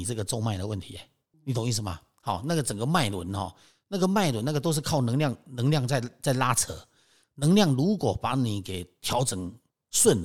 这个中脉的问题，你懂意思吗？好，那个整个脉轮哈，那个脉轮那个都是靠能量，能量在在拉扯，能量如果把你给调整顺